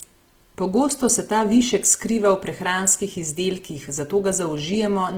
Pogosto se ta višek skriva v prehranskih izdelkih, zato ga zaužijemo